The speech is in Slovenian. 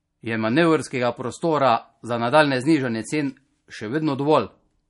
Je manevrskega prostora za nadaljnje znižanje cen še vedno dovolj?